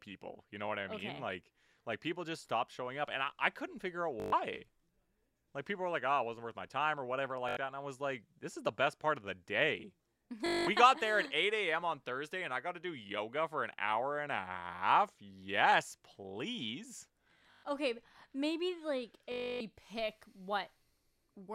people. You know what I mean? Okay. Like like people just stopped showing up and I, I couldn't figure out why. Like people were like, "Oh, it wasn't worth my time" or whatever like that, and I was like, "This is the best part of the day." we got there at 8 a.m. on Thursday, and I got to do yoga for an hour and a half. Yes, please. Okay, maybe like it be pick what